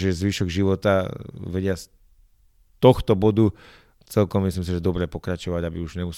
zvyšok života vedia tohto bodu celkom myslím si, že dobre pokračovať, aby už nemuseli